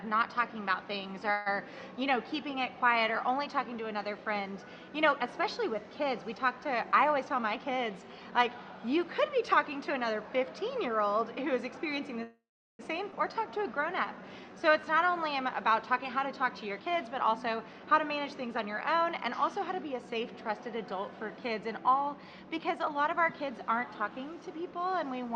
not talking about things or, you know, keeping it quiet or only talking to another friend. You know, especially with kids, we talk to I always tell my kids like you could be talking to another 15 year old who is experiencing the same or talk to a grown up. So it's not only about talking how to talk to your kids, but also how to manage things on your own and also how to be a safe, trusted adult for kids and all because a lot of our kids aren't talking to people and we